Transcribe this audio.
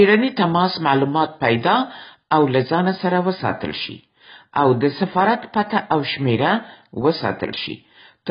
بیړني تماس معلومات پیدا او له ځانه سره ونیول شي او د سفارت پته او شمېره وساتل شي،